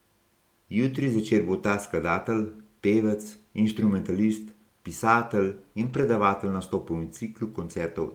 Jutri zvečer bo ta skladatlej, pevec, inštrumentalist, pisatelj in predavatelj nastopil v ciklu koncertov